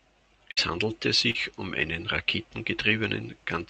Es handelte sich um einen raketengetriebenen